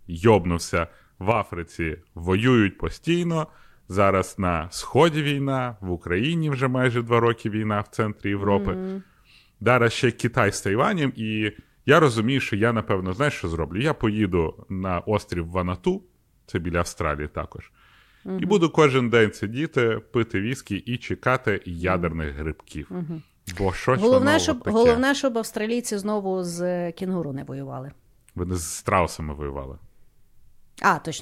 йобнувся в Африці, воюють постійно. Зараз на Сході війна, в Україні вже майже два роки війна в центрі Європи. Mm-hmm. Зараз ще Китай з Тайванем, і я розумію, що я, напевно, знаєш, що зроблю? Я поїду на острів Ванату, це біля Австралії також, mm-hmm. і буду кожен день сидіти, пити віскі і чекати ядерних грибків. Mm-hmm. Бо щось головне, щоб таке. головне, щоб австралійці знову з е, кінгуру не воювали. Вони з страусами воювали. А, точно,